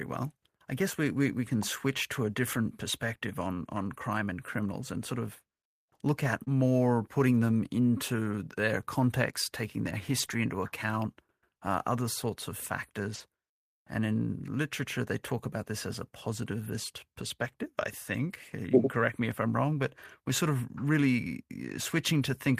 well, I guess we, we, we can switch to a different perspective on on crime and criminals and sort of look at more putting them into their context, taking their history into account, uh, other sorts of factors. And in literature, they talk about this as a positivist perspective, I think. Uh, you correct me if I'm wrong, but we're sort of really uh, switching to think